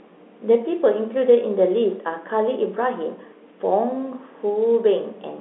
the people included in the list are Khalil Ibrahim Fong Hoe Beng and